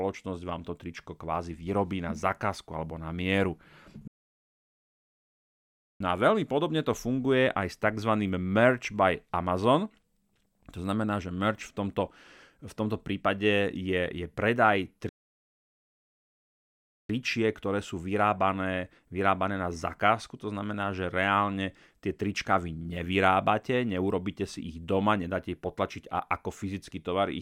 spoločnosť vám to tričko kvázi vyrobí na zakázku alebo na mieru. No a veľmi podobne to funguje aj s tzv. merch by Amazon. To znamená, že merch v tomto v tomto prípade je, je predaj tričiek, ktoré sú vyrábané, vyrábané na zakázku. To znamená, že reálne tie trička vy nevyrábate, neurobíte si ich doma, nedáte ich potlačiť a ako fyzický tovar ich